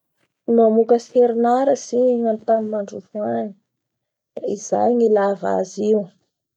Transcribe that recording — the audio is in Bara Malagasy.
Mamokatsy herinaratsy i amin'ny tany mandroso agny, izay ny ilaiva azy io.